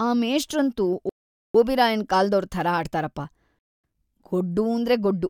ಆ ಮೇಷ್ಟ್ರಂತೂ ಓಬಿರಾಯನ್‌ ಕಾಲ್ದೋರ್‌ ಥರ ಆಡ್ತಾರಪ.. ಗೊಡ್ಡೂಂದ್ರೆ ಗೊಡ್ಡು.